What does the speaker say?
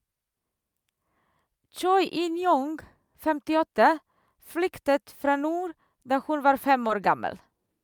Choi In-Young (58) flyktet fra nord da hun var fem år gammel.